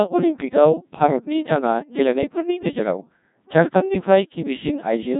अलिम्पिकआव भारतनि जाना गेलेनायफोरनि गेजेराव झारखंडनिफ्राय गिबिसिन आइजो